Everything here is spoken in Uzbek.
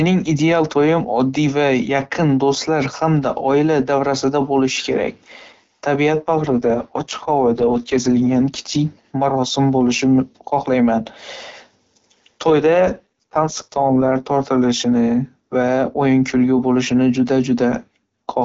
Mening ideal to‘yim oddiy va yaqin do‘stlar hamda oila davrasida bo‘lishi kerak. Tabiat bag‘rida, ochiq havoda o‘tkazilgan kichik marosim bo‘lishini xohlayman. To'yda tansiq taomlar tortilishini va o'yin kulgu bo'lishini juda-juda